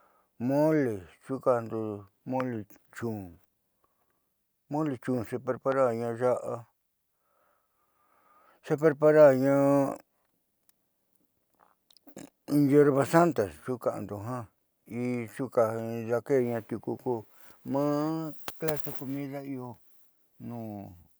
mole xuukaajndo mole chun xeeprepararña ya'a xeeprepararña hierbasanta xuukaajndo ja y daakeeña tiuku ko ma'a plato comida io nuu